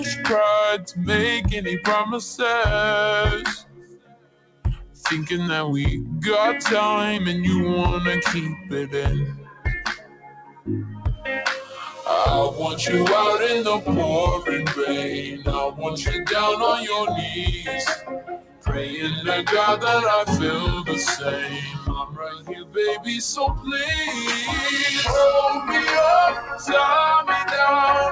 pride to make any promises Thinking that we got time and you wanna keep it in I want you out in the pouring rain Thank God that I feel the same I'm right here, baby, so please